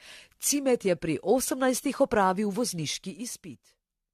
Cimet je pri osemnajstih opravil vozniški izpit.